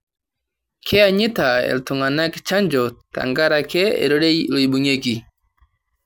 keenyita iltung'anak chanjo tenkaraki irorei lorbungei